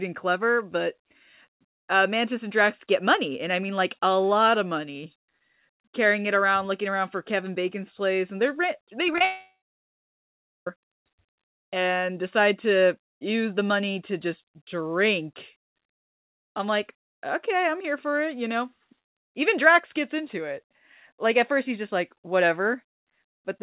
and clever, but uh, Mantis and Drax get money, and I mean like a lot of money, carrying it around, looking around for Kevin Bacon's place, and they ra- they randomly and decide to use the money to just drink. I'm like, okay, I'm here for it, you know. Even Drax gets into it like at first he's just like whatever but